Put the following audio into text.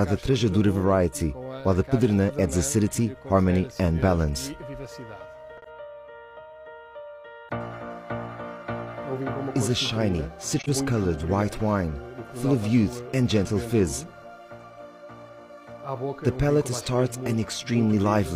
the Trajadura variety, while the Pedernã adds acidity, harmony and balance. is a shiny, citrus-colored white wine, full of youth and gentle fizz. The palate is tart and extremely lively.